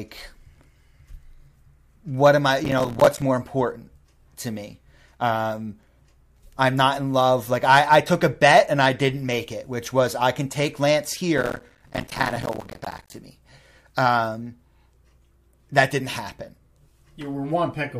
what am I? You know, what's more important to me? Um, I'm not in love. Like I, I took a bet and I didn't make it, which was I can take Lance here and Tannehill will get back to me. Um, that didn't happen you were one pick